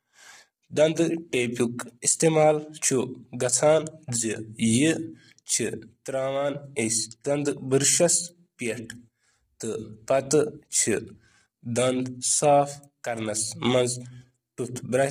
پیسٹُک مقصد چُھ دنٛد صاف کرنہٕ